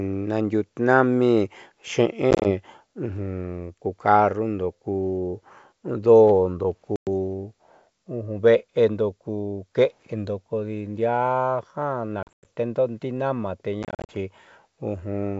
tna'ami xe'e ku carrundo ku do'ondo ku ve'endo ku ke'endo kodi ndiaa jiaa naketendo ndi'i nama te ñaaxi